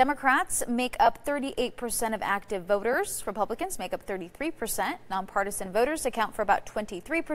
Democrats make up 38% of active voters. Republicans make up 33%. Nonpartisan voters account for about 23%.